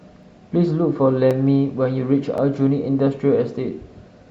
please look for Lemmie when you reach Aljunied Industrial Estate